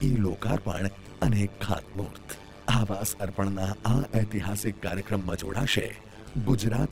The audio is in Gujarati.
ઈ લોકાર્પણ અને ખાતમુહૂર્ત આવાસ અર્પણના આ ઐતિહાસિક કાર્યક્રમમાં જોડાશે ગુજરાતના